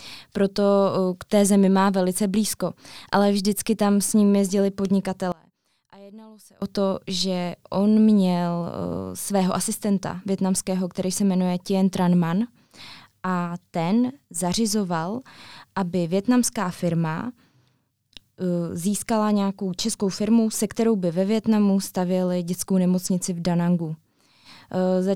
Proto eh, k té zemi má velice blízko. Ale vždycky tam s ním jezdili podnikatelé. A jednalo se o to, že on měl eh, svého asistenta větnamského, který se jmenuje Tien Tran Man. A ten zařizoval, aby větnamská firma Eh, získala nějakou českou firmu, se kterou by ve Větnamu stavěli dětskou nemocnici v Danangu. Eh, za